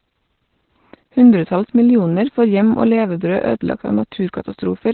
Hundretalls millioner får hjem og levebrød ødelagt av naturkatastrofer